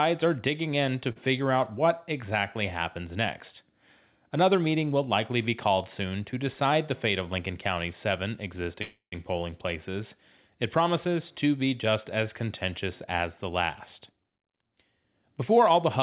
sides are digging in to figure out what exactly happens next. Another meeting will likely be called soon to decide the fate of Lincoln County's seven existing polling places. It promises to be just as contentious as the last. Before all the